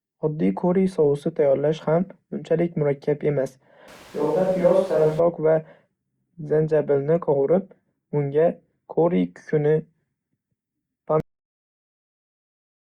Oddiy kori sousi tayyorlash ham unchalik murakkab emas. Yog‘da piyoz, sarimsoq va zanjabilni qovurib, unga kori kukuni,